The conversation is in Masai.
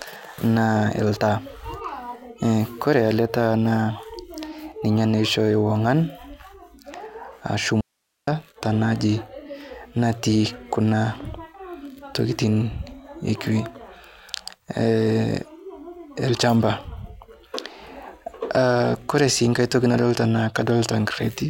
naa ltaa, eh kore ale taa naa ninye naa oishoyo ong'an ashu tana aji natii kuna tokitin ekwe eh elchamba ah kore sii kaitoki nadolta naa kadolita nkireeti,